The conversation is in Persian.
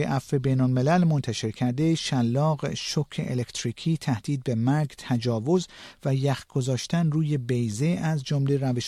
عفو بینالملل منتشر کرده شلاق شوک الکتریکی تهدید به مرگ تجاوز و یخ گذاشتن روی بیزه از جمله